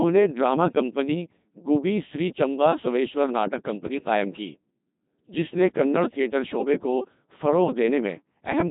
نے drama company, Gubbi Sri Channabasaveshwara Nataka company قائم کی، جس نے کنڑ تھیٹر شعبے کو فروغ دینے میں اہم